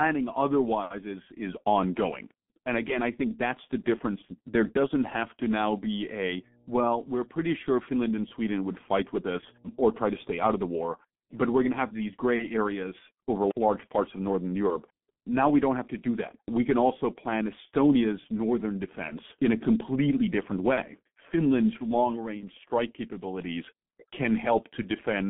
Planning otherwise is is ongoing. And again, I think that's the difference. There doesn't have to now be a, well, we're pretty sure Finland and Sweden would fight with us or try to stay out of the war, but we're going to have these gray areas over large parts of Northern Europe now we don't have to do that. We can also plan Estonia's northern defense in a completely different way. Finland's long range strike capabilities can help to defend